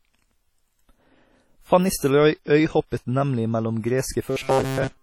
Van Nistelrooy øyhoppet nemlig mellom greske forsvarere,